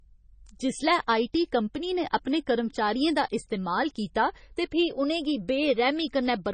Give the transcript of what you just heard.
जिसलै I. T. Company ने अपने कर्मचारियें दा इस्तेमाल कीता ते फ्ही उ'नें गी बेरैह्‌मी कन्नै